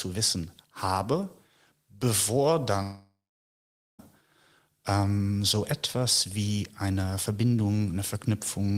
zu wissen habe, bevor dann ähm, so etwas wie eine Verbindung, eine Verknüpfung,